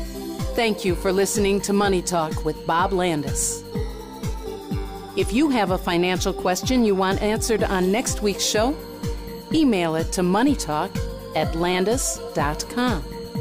Thank you for listening to Money Talk with Bob Landaas. If you have a financial question you want answered on next week's show, email it to moneytalk at landaas.com.